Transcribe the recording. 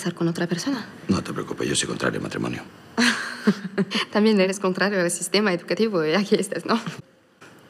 casar con otra persona. No te preocupes, yo soy contrario al matrimonio. También eres contrario al sistema educativo y eh, aquí estás, ¿no?